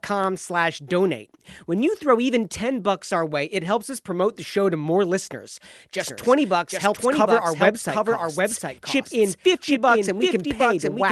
slash donate. When you throw even 10 bucks our way, it helps us promote the show to more listeners. Just 20 bucks helps cover our website costs. Chip in 50 bucks and we can pay to wax